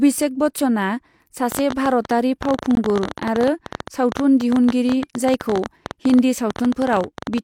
अभिषेक बच्चना सासे भारतारि फावखुंगुर आरो सावथुन दिहुनगिरि जायखौ हिन्दी सावथुनफोराव